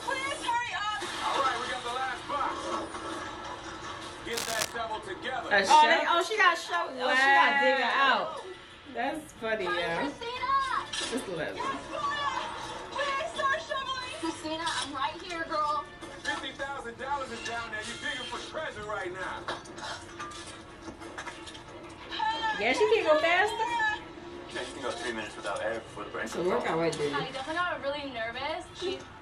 hurry up! Alright, we got the last box. Get that shovel together. oh, they, oh, she got shovel. Wow. Oh, she got digger out. That's funny, Come yeah. Christina! Just let yes, Warner! Please start shoveling! Christina, I'm right here, girl. $50,000 is down there. You're digging for treasure right now. Yeah, she can go faster. I can go three minutes without air before the brain It's a workout right definitely got really nervous. She